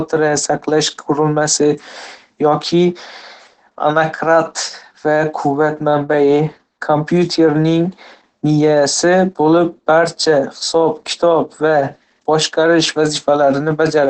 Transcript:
xotira saqlash qurilmasi, yoki onakrat va quvvat manbai, kompyuterning miyasi bo'lib, barcha hisob-kitob va boshqarish vazifalarini